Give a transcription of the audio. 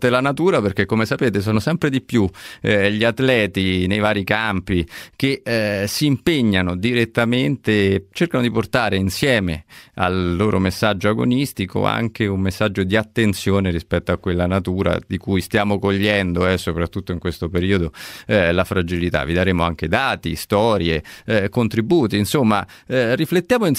e la natura perché come sapete sono sempre di più eh, gli atleti nei vari campi che eh, si impegnano direttamente, cercano di portare insieme al loro messaggio agonistico anche un messaggio di attenzione rispetto a quella natura di cui stiamo cogliendo, eh, soprattutto in questo periodo, eh, la fragilità. Vi daremo anche dati, storie, eh, contributi, insomma eh, riflettiamo